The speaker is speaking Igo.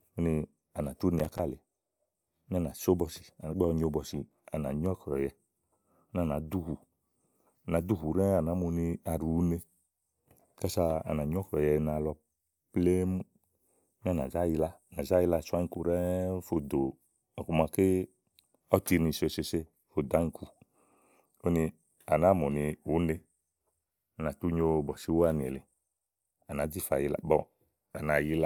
úni ànà tú nì ákà lèe. úni à nà só bɔ̀sì, ígbɔ ɔwɔ nyo bɔ̀sì à nà nyó ɔ̀kùɛ̀yɛ úni à nàá duhù, à nàá duhù ɖɛ́ɛ́ à nàá mu ni aɖu ùú ne kása à ná nyó ɔ̀kùɛ̀yɛ ina lɔ plémú úni à nà zá yila, à nà zá yila sò ányiku ɖɛ́ɛ fo dò ɔku maké ɔwɔ tìnì sò èsèse fò dò ányiku úni à náa mù ni ùú ne úni à nà tú nyo bɔ̀sì úwaanì èle à nà yila